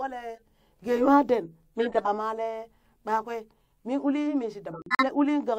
ɓole gee nywaa den, mi dabamalee ɓakwee, min uli min shi daba malee uli